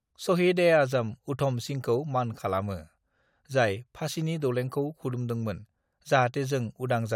शहीद-ए-आजम उधम सिंहखौ मान खालामो, जाय फासिनि दौलेंखौ खुदुमदोंमोन, जाहाथे जों उदां